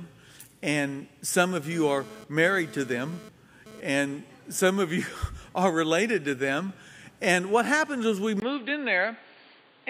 and some of you are married to them, and some of you are related to them. And what happens is we moved in there,